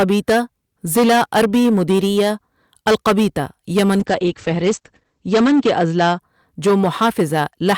القبیطہ ضلع عربی مديرية القبيطة یمن کا ایک فہرست یمن کے اضلاع جو محافظہ